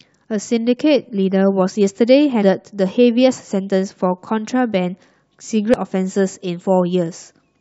a syndicate leader was yesterday handed the heaviest sentence for contraband cigarette offences in four years